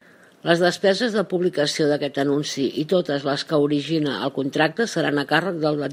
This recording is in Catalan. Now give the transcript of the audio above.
Les despeses de publicació d'aquest anunci i totes les que origine el contracte seran a càrrec de